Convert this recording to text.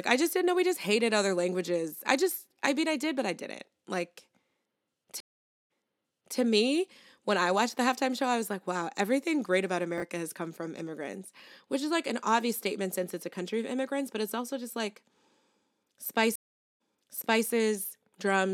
I just didn't know we just hated other languages. I just I mean I did, but I didn't. Like to me, when I watched the halftime show, I was like, wow, everything great about America has come from immigrants, which is like an obvious statement since it's a country of immigrants, but it's also just like spices, drums,